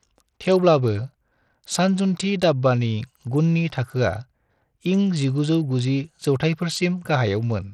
थेवब्लाबो, सानजुनथि दाब्बानि गुननि थाखोया इं1990 ‍जौथाइफोरसिम गाहायाव मोन।